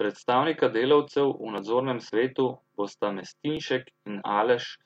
Predstavnika delavcev v nadzornem svetu bosta Mestinšek in Aleš